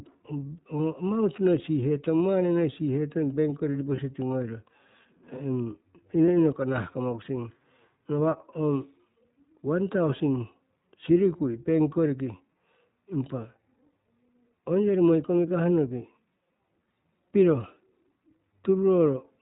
amount noi sihihetong mani noi sihihetong bankikori deposting ngoiro inoinoko nahah ko mokusing nawa'ko wan thousand sirikui bankikoriki, impa ongyori moi komikah noki piro tururoro